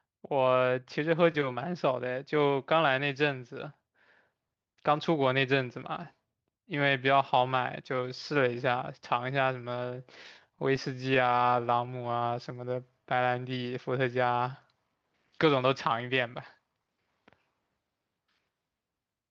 我其实喝酒蛮少的，就刚来那阵子，刚出国那阵子嘛，因为比较好买，就试了一下，尝一下什么威士忌啊、朗姆啊什么的，白兰地、伏特加，各种都尝一遍吧。